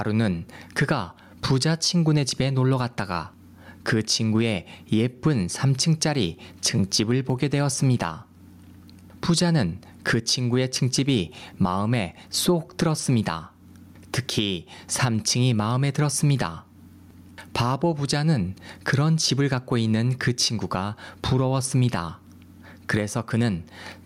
하루는 그가 부자 친구네 집에 놀러 갔다가 그 친구의 예쁜 3층짜리 층집을 보게 되었습니다. 부자는 그 친구의 층집이 마음에 쏙 들었습니다. 특히 3층이 마음에 들었습니다. 바보 부자는 그런 집을 갖고 있는 그 친구가 부러웠습니다. 그래서 그는